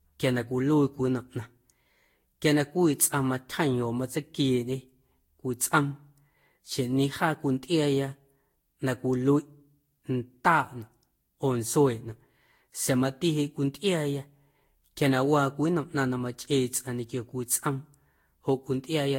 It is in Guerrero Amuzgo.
quia na cwiluii cwii nnom ꞌnaⁿ quia na cwii tsꞌaⁿ matyjeeⁿ oo matseiquieeꞌñê cwii tsꞌoom xjeⁿꞌñee jaa cwintꞌiaaya na cwiluiꞌ ndaaꞌnaꞌ oo ntsueeꞌnaꞌ sa̱a̱ matiꞌ jeꞌ cwintꞌiaaya quia na waa cwii nnom ꞌnaⁿ na machꞌee tsꞌaⁿ ñequio cwii tsꞌoom joꞌ cwintꞌiaaya